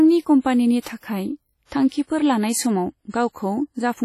कम्पानिनि थाखाय थांखिफोर लानाय समाव, गावखौ